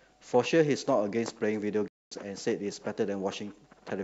for sure he is not against playing video games and said it's better than watching